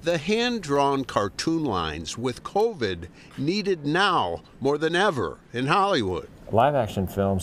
The hand drawn cartoon lines with COVID needed now more than ever in Hollywood. Live action films